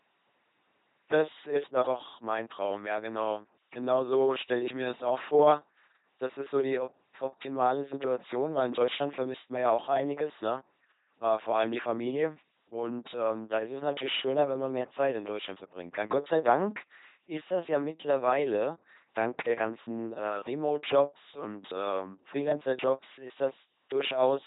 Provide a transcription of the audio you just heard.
Das ist auch mein Traum, ja, genau. Genau so stelle ich mir das auch vor. Das ist so die op optimale Situation, weil in Deutschland vermisst man ja auch einiges, ne? Äh, vor allem die Familie. Und ähm, da ist es natürlich schöner, wenn man mehr Zeit in Deutschland verbringen kann. Gott sei Dank ist das ja mittlerweile, dank der ganzen äh, Remote-Jobs und ähm, Freelancer-Jobs, ist das durchaus